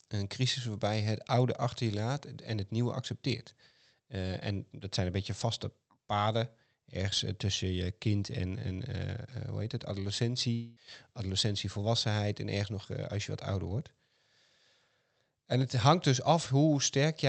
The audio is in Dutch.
Een crisis waarbij je het oude achter je laat en het nieuwe accepteert. Eh, en dat zijn een beetje vaste paden ergens eh, tussen je kind en, hoe heet het, adolescentie, adolescentie, volwassenheid en ergens nog als je wat ouder wordt. En het hangt dus af hoe sterk